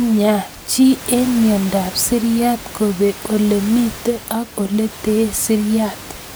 Kenyaa chii eng' miondop siriat kopee ole mito ak oletee siriat